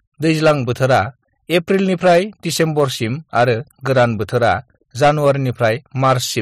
दैज्लां बोथोरा एप्रिलनिफ्राय दिसेम्बरसिम आरो गोरान बोथोरा जानुवारिनिफ्राय मार्चसिम